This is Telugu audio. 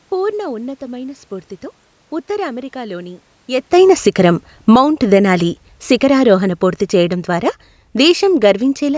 పూర్ణ ఉన్నతమైన స్ఫూర్తితో ఉత్తర అమెరికాలోని ఎత్తైన శిఖరం మౌంట్ దెనాలి శిఖరారోహణ పూర్తి చేయడం ద్వారా దేశం గర్వించేలా